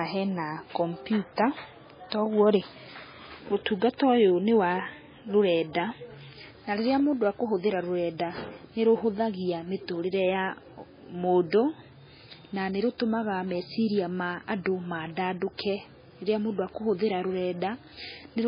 hena kompiuta, toguo rĩ, ũtungata ũyũ nĩ wa rũrenda, na rĩrĩa mũndũ akũhũthĩra rũrenda, nĩ rũhũthagia mĩtũrĩre ya mũndũ na nĩ rũtũmaga meciria ma andũ mandandũke. Rĩrĩa mũndũ akũhũthĩra rũrenda, nĩ